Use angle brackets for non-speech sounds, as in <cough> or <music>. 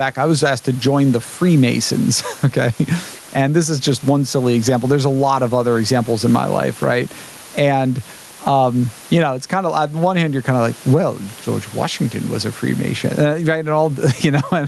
back i was asked to join the freemasons <laughs> okay and this is just one silly example there's a lot of other examples in my life right and um you know, it's kind of on one hand you're kind of like, well, George Washington was a Freemason, uh, right? And all <laughs> you know, and